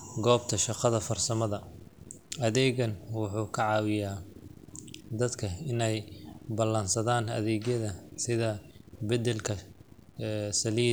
goobta shaqada farsamada. Adeeggan wuxuu ka caawiyaa dadka inay ballansadaan adeegyada sida beddelka saliidda,